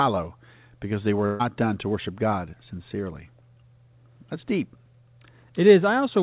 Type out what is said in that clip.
hollow because they were not done to worship God sincerely. That's deep. It is. I also